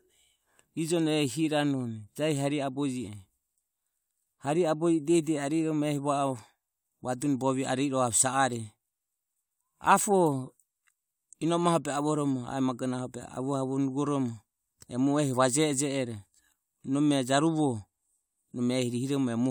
ijono ehi hi i ranohuni harihe aboje diehi diehi va o vaduni bovie ari i rohe ave sa are. Apo inome aho obehe nome ae magonahe avohavuo nugoromo e muoho ehi vaje e jero nome jaruvo nome ehi rihiromoromo muoho